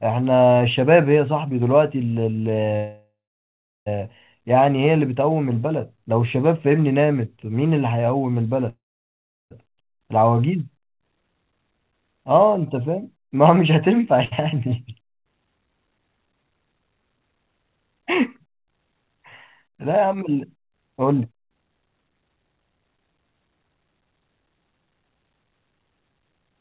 احنا الشباب هي يا صاحبي دلوقتي اللي يعني هي اللي بتقوم البلد لو الشباب فهمني نامت مين اللي هيقوم البلد العواجيز اه انت فاهم ما مش هتنفع يعني لا يا عم ال- قول لي